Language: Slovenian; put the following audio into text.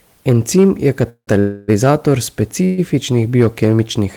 Encim je katalizator specifičnih biokemičnih